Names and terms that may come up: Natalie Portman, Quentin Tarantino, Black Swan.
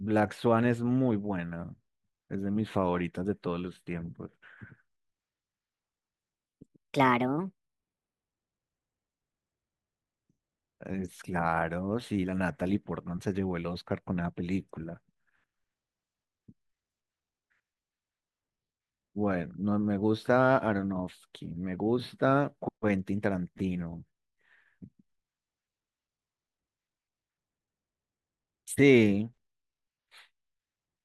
Black Swan es muy buena. Es de mis favoritas de todos los tiempos. Claro, es claro, sí, la Natalie Portman se llevó el Oscar con esa película. Bueno, no me gusta Aronofsky, me gusta Quentin Tarantino. Sí,